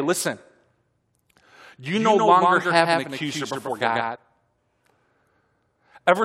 listen, you no longer have an accuser before God. Ever